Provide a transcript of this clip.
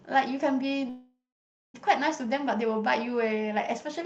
like you can be quite nice to them but they will bite you eh like especially